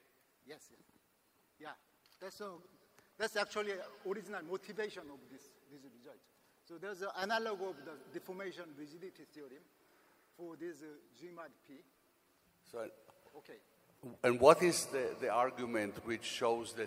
Yes, yes. Yeah. That's, a, uh, that's actually original motivation of this, this result. So there's an analog of the deformation rigidity theorem for this uh, GMAD P. So, okay. And what is the, the argument which shows that